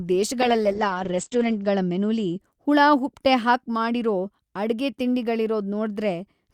ದೇಶಗಳಲ್ಲೆಲ್ಲ ರೆಸ್ಟೋರೆಂಟ್‌ಗಳ ಮೆನುಲಿ ಹುಳಹುಪ್ಟೆ ಹಾಕ್‌ ಮಾಡಿರೋ ಅಡ್ಗೆ ತಿಂಡಿಗಳಿರೋದ್‌ ನೋಡ್ದ್ರೆ